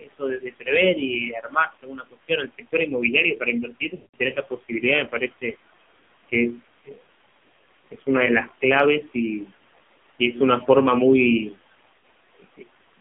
eso de, de prever y armarse una cuestión. El sector inmobiliario para invertir, tenés la posibilidad, me parece que es, eh, es una de las claves y, y es una forma muy, que- que-